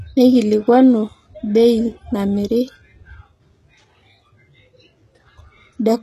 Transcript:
nikilikuanu bei namiri